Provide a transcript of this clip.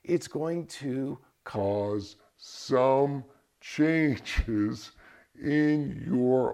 it's going to cause some changes in your